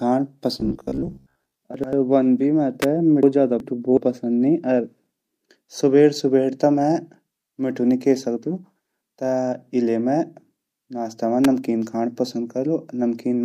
खांड पसंद करलु अर वन भी मेते मिट्ठू भोत ज़्यादा पसंद नी अर सुबेर सुबेर ता मैं मिट्ठू नई खे सकदु अर इले मैं नाश्ता मा नमकीन खांड पसंद करलु अर नमकीन